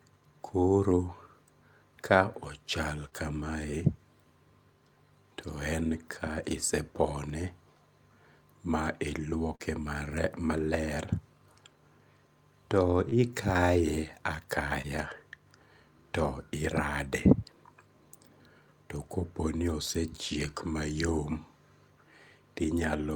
koro ka ochal kamae to en ka isepone ma iluoke maler to ikaye akaya to irade, to koponi osechiek mayom, tinyalo